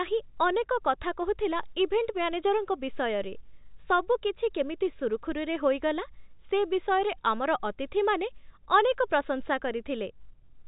ହିଁ ଅନେକ କଥା କହୁଥିଲା ଇଭେଣ୍ଟ ମ୍ୟାନେଜରଙ୍କ ବିଷୟରେ, ସବୁ କିଛି କେମିତି ସୁରୁଖୁରୁରେ ହୋଇଗଲା ସେ ବିଷୟରେ ଆମର ଅତିଥିମାନେ ଅନେକ ପ୍ରଶଂସା କରିଥିଲେ।